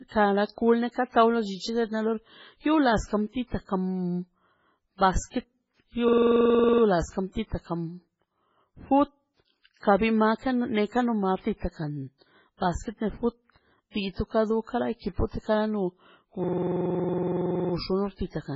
lo llichit na loi ka mietukan la nola yulas kantita (unintenllgible) kam kamie kula yuolasmita kan xnadika palota lotarbien loi ru rudialas nadika ben niaka lan lania lota na nie la xgonbol tanto karamb do karan ku nila diorax tan llita ka nichan nie dun tukalastie chitan karxi nadika una basquet bol basquet bol loi latan xkwan loi rekan to ente ne to partido niakwa ka le toxub tita kan